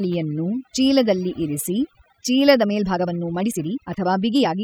ಬಾಟಲಿಯನ್ನು ಚೀಲದಲ್ಲಿ ಇರಿಸಿ, ಚೀಲದ ಮೇಲ್ಭಾಗವನ್ನು ಮಡಿಸಿರಿ ಅಥವಾ ಬಿಗಿಯಾಗಿ